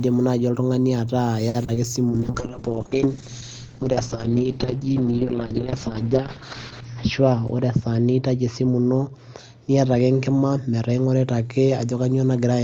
idim ake oltungani ataa iyata ake esimu ino enkata pookin, ore esaa niitaji, niyiolo ajo kesaaja, ashu aa ore esaa niitaji esimu ino iyata ake enkima, metaa ing'orita ake ajo kainyioo nagira